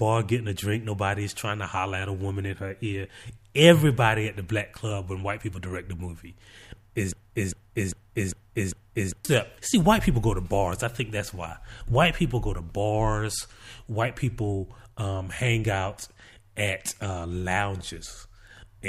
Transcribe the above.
bar getting a drink. Nobody is trying to holler at a woman in her ear. Everybody at the black club when white people direct the movie is step. See, white people go to bars. I think that's why white people go to bars. White people um, hang out at uh, lounges